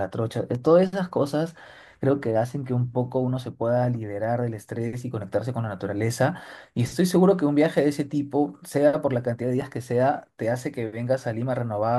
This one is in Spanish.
la trocha. Eh, Todas esas cosas creo que hacen que un poco uno se pueda liberar del estrés y conectarse con la naturaleza. Y estoy seguro que un viaje de ese tipo, sea por la cantidad de días que sea, te hace que vengas a Lima renovado